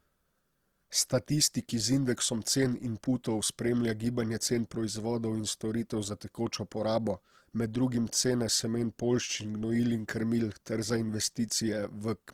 Statistiki z indeksom cen inputov spremlja gibanje cen proizvodov in storitev za tekočo porabo, med drugim cene semen poljščin, gnojil in krmil, ter za investicije v